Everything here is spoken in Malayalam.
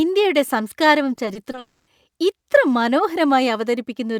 ഇന്ത്യയുടെ സംസ്കാരവും ചരിത്രവും ഇത്ര മനോഹരമായി അവതരിപ്പിക്കുന്ന